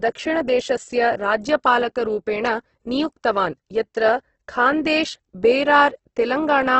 दक्षिणदेशस्य राज्यपालक रूपेण नियुक्तवान्, यत्र खान्देश्, बेरार्, तेलङ्गाणा,